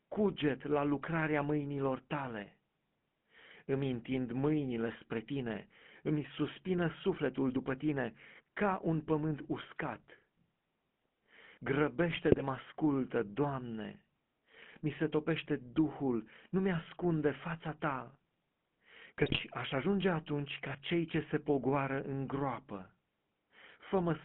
cuget la lucrarea mâinilor tale. Îmi întind mâinile spre tine, îmi suspină sufletul după tine ca un pământ uscat. Grăbește de mă ascultă, Doamne! Mi se topește Duhul, nu mi-ascunde fața Ta, căci aș ajunge atunci ca cei ce se pogoară în groapă. Fă-mă să